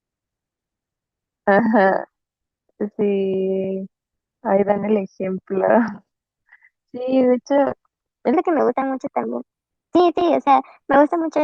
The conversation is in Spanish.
Ajá. Sí. Ahí dan el ejemplo. Sí, de hecho, es lo que me gusta mucho también. Sí, sí, o sea, me gusta mucho